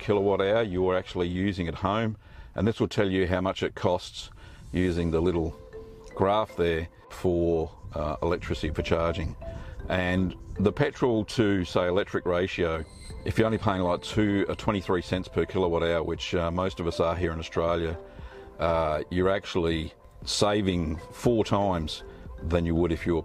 kilowatt hour you are actually using at home, and this will tell you how much it costs using the little graph there for uh, electricity for charging. And the petrol to say electric ratio, if you're only paying like two, uh, 23 cents per kilowatt hour, which uh, most of us are here in Australia, uh, you're actually saving four times than you would if you were